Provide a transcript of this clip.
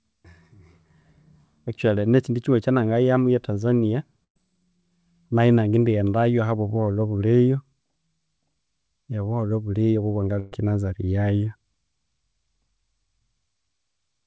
actually nekindi kihugho ekya nangayamu ye Tanzania nayu enangendighendayu ahabwe obuholho obulhiyo, obuholho obulhiyo bwobangalheka enganza eriyayo.